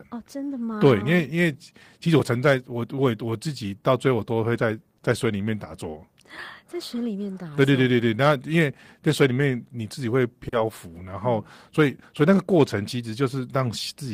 哦，真的吗？对，因为因为基础层，在我我我自己到最后都会在在水里面打坐，在水里面打。对对对对对，那因为在水里面你自己会漂浮，然后所以所以那个过程其实就是让自己